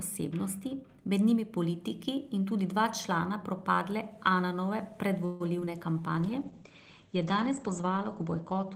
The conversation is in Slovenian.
osebnosti, med njimi politiki in tudi dva člana propadle Ananove predvolilne kampanje, je danes pozvalo k bojkotu